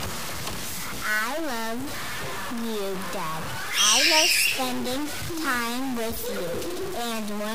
I love you, Dad. I love spending time with you. And